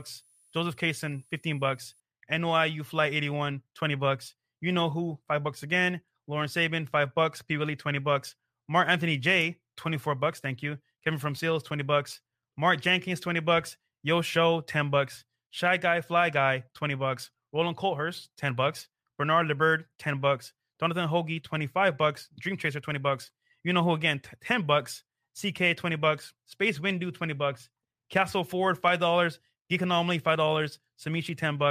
bucks. Joseph Kaysen, fifteen bucks. NYU Fly 81, 20 bucks. You know who, five bucks again. Lauren Sabin, five bucks. P. Willie, 20 bucks. Mark Anthony J, 24 bucks. Thank you. Kevin from Seals, 20 bucks. Mark Jenkins, 20 bucks. Yo Show, 10 bucks. Shy Guy Fly Guy, 20 bucks. Roland Colthurst, 10 bucks. Bernard LeBird, 10 bucks. Donathan Hoagie, 25 bucks. Dream Chaser, 20 bucks. You know who again, t- 10 bucks. CK, 20 bucks. Space Windu, 20 bucks. Castle Ford, $5. Geek Anomaly, $5. Samishi, 10